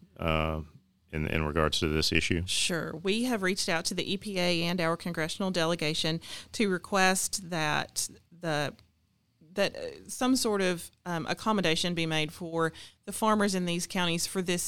uh, in in regards to this issue? Sure, we have reached out to the EPA and our congressional delegation to request that the that uh, some sort of um, accommodation be made for the farmers in these counties for this